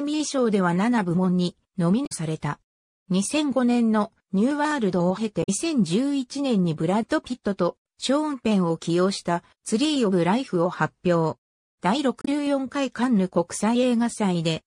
ミー賞では7部門にノミされた。2005年のニューワールドを経て2011年にブラッド・ピットとショーン・ペンを起用したツリー・オブ・ライフを発表。第64回カンヌ国際映画祭で